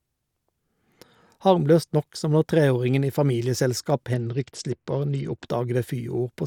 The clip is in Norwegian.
Harmløst nok, som når treåringen i familieselskap henrykt slipper nyoppdagede fyord på